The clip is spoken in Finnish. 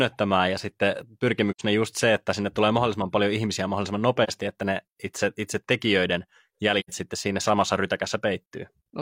tönöttämään ja sitten pyrkimyksenä just se, että sinne tulee mahdollisimman paljon ihmisiä mahdollisimman nopeasti, että ne itse, itse tekijöiden jäljet sitten siinä samassa rytäkässä peittyy. No